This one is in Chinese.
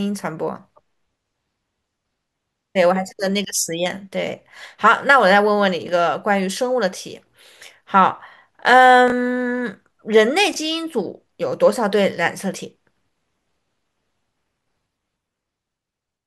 音传播，对，我还记得那个实验。对，好，那我再问问你一个关于生物的题。好，嗯，人类基因组有多少对染色体？